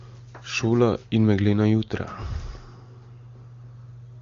Šola in meglena jutra.